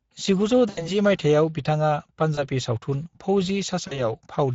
1980 माइथायाव बिथाङा पान्जाबी सावथुन फौजी चाचायाव फाव